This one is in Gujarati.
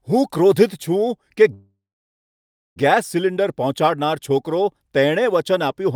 હું ક્રોધિત છું કે ગેસ સિલિન્ડર પહોંચાડનાર છોકરો તેણે જે વચન આપ્યું